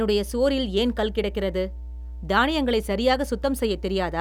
என்னுடைய சோறில் ஏன் கல் கிடக்கிறது? தானியங்களை சரியாக சுத்தம் செய்யத் தெரியாதா?